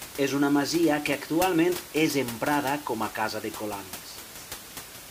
És una masia que actualment és emprada com a casa de colònies.